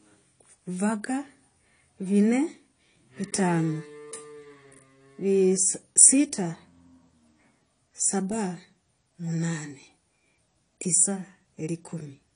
vivaka, vine, vitano, visita, saba, munane, tisa, likumi,